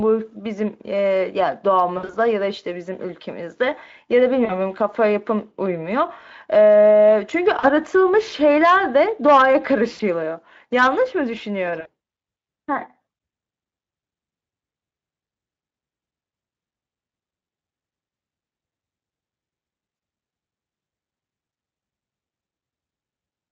bu bizim e, ya doğamızda ya da işte bizim ülkemizde ya da bilmiyorum benim kafa yapım uymuyor. E, çünkü arıtılmış şeyler de doğaya karışılıyor. Yanlış mı düşünüyorum?